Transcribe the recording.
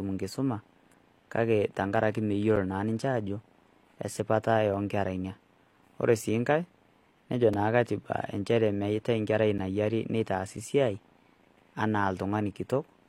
enkisuma, kake enkarake meyiolo naa ninche aajo esipata o nkera Ina. Ore sii nkai nejo sii Katiba enchere meatai enkerai nayari neitaasi siai anaa oltung'ani kitok